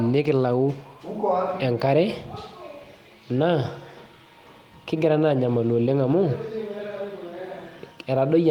nikilau enkare na kingira naa anyamalu oleng amu etadoyie